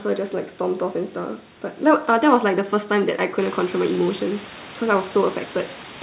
so I just like stormed off and stuff but no uh that was like the first time that I couldn't control my emotions cause I was so affected